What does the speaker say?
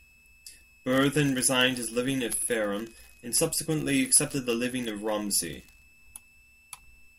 Berthon resigned his living at Fareham, and subsequently accepted the living of Romsey.